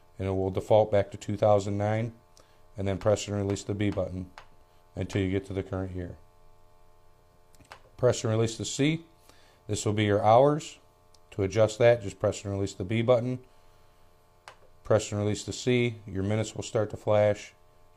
and it will default back to 2009 and then press and release the B button until you get to the current year. Press and release the C. This will be your hours. To adjust that, just press and release the B button. Press and release the C. Your minutes will start to flash.